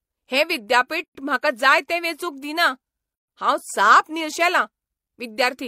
? हें विद्यापीठ म्हाका जाय तें वेंचूंक दिना. हांव साप निरशेलां.विद्यार्थी